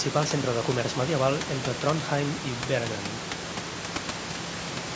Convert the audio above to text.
principal centre de comerç medieval entre Trondheim i Bergen.